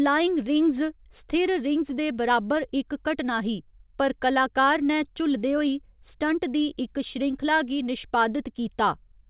Flying rings स्थिर rings दे बराबर इक घटना ही, पर कलाकार नै झुल्लदे होई स्टंट दी इक श्रृंखला गी निष्पादित कीता।